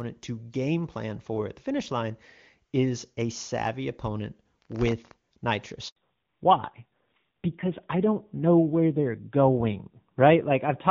opponent to game plan for at the finish line is a savvy opponent with nitrous. Why? Because I don't know where they're going, right? Like I've